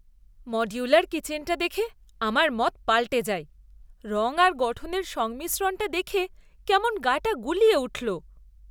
Modular কিচেনটা দেখে আমার মত পাল্টে যায়। রঙ আর গঠনের সংমিশ্রণটা দেখে কেমন গা টা গুলিয়ে উঠল।